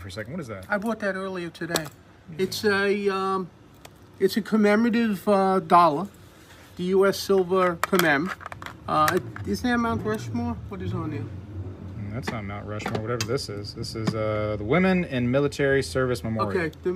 for a second. What is that? I bought that earlier today. Yeah. It's a um, it's a commemorative uh, dollar, the U.S. silver commem. Uh, isn't that Mount Rushmore? What is on there? That's not Mount Rushmore, whatever this is. This is uh, the Women in Military Service Memorial. Okay, the,